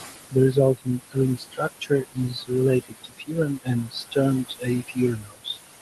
The resulting ring structure is related to furan, and is termed a furanose.